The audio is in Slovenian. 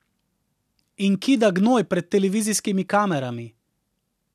In kida gnoj pred televizijskimi kamerami.